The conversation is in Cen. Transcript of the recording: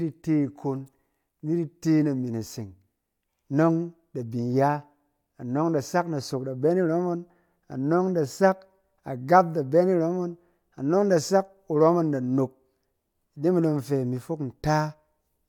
di te ikong, ni di te name naseng, nɔng da bin ya. Anɔng da sak nasok da bɛ ni rɔm ngɔn, anɔng da sak agap da bɛ ni rɔm ngɔn, anɔng da sak kurom ngɔn da nok. Ide me dɔng fɛ i mi fok nta